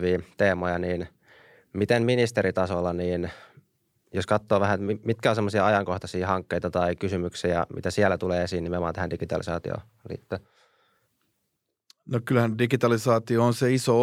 teemoja, niin miten ministeritasolla, niin jos katsoo vähän, mitkä on semmoisia ajankohtaisia hankkeita tai kysymyksiä, mitä siellä tulee esiin nimenomaan tähän digitalisaatioon liittyen? No kyllähän digitalisaatio on se iso